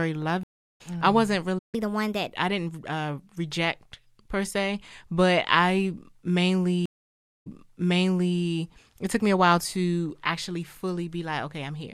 loving, mm. I wasn't really the one that I didn't uh, reject per se, but I mainly, it took me a while to actually fully be like, okay, I'm here.